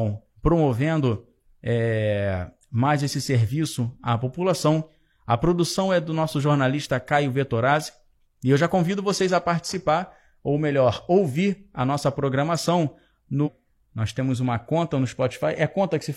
promovendo é, mais esse serviço à população. A produção é do nosso jornalista Caio Vetorazzi e eu já convido vocês a participar, ou melhor, ouvir a nossa programação no Nós temos uma conta no Spotify. É conta que se